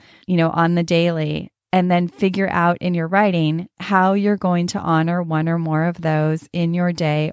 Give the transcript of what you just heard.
you know, on the daily and then figure out in your writing how you're going to honor one or more of those in your day